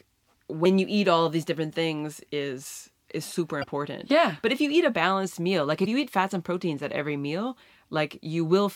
when you eat all of these different things is is super important. Yeah. But if you eat a balanced meal, like if you eat fats and proteins at every meal, like you will